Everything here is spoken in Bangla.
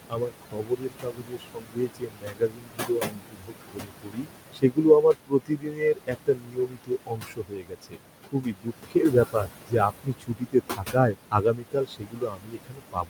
আমার খবরের কাগজের সঙ্গে যে ম্যাগাজিনগুলো আমি উপভোগ করে পড়ি সেগুলো আমার প্রতিদিনের একটা নিয়মিত অংশ হয়ে গেছে। খুবই দুঃখের ব্যাপার যে আপনি ছুটিতে থাকায় আগামীকাল সেগুলো আমি এখানে পাব না।